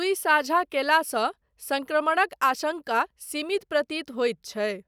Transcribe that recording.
साझा कयलासँ सङ्क्रमणक आशङ्का सीमित प्रतीत होइत छै।